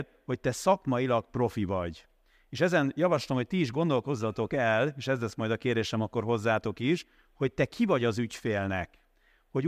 hogy te szakmailag profi vagy. És ezen javaslom, hogy ti is gondolkozzatok el, és ez lesz majd a kérésem akkor hozzátok is, hogy te ki vagy az ügyfélnek. Hogy